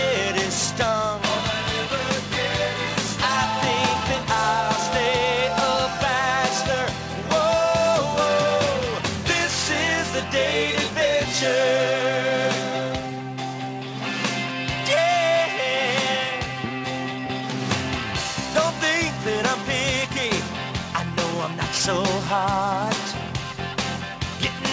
Don't not think that I'm I I'm picky. know so hot Getting